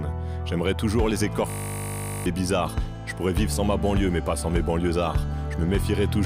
J'aimerais toujours les écorcher, les bizarres. Je pourrais vivre sans ma banlieue, mais pas sans mes banlieusards. Je me méfierai